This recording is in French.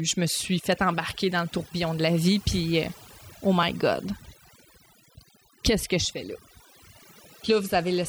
Je me suis fait embarquer dans le tourbillon de la vie, puis euh, oh my God, qu'est-ce que je fais là? Puis là, vous avez le